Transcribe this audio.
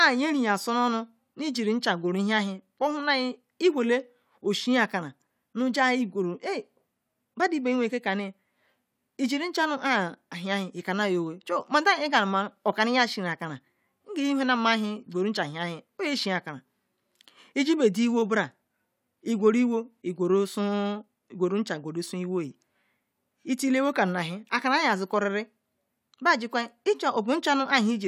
an yinreyin oso nu nu oshi yin ateran bodo iben kani ma jiwa ji nchan nu an hen hen icanna owe icanna ma da ojirimahia iguru iow guru iwo nchan sun iwo akaran yezikoriri bayaka bo nchan nu an han ijiri